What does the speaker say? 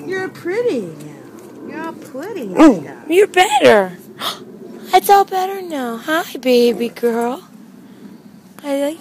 You're pretty. You're all pretty. Oh, you're better. it's all better now. Hi, baby girl. I like